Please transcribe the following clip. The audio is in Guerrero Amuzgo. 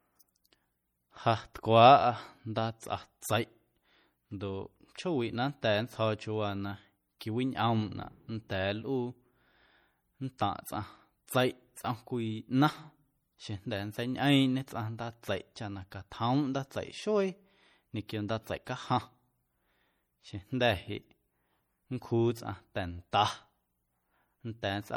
Ja tcwaaꞌa ndaatsꞌatseiꞌ ndoꞌ chjoowiꞌ na nnda̱a̱ nntsjo̱o̱ chiuwaa na quiwiñꞌoomꞌnaꞌ nnda̱a̱ nlꞌuu nntaⁿꞌ tsꞌaⁿ tseiꞌ tsꞌom cwii ꞌnaⁿ xeⁿjnda̱ nntseiñꞌeeⁿꞌñe tsꞌaⁿ ndaatseiꞌ chaꞌ na catjoomꞌ ndaatseiꞌ xuee ñequio ndaatseiꞌ cajaⁿ xeⁿjnda̱ jeꞌ nncjuu tsꞌaⁿ ta̱nda nnda̱a̱